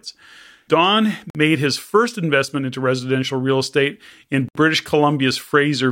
Don made his first investment into residential real estate in British Columbia's Fraser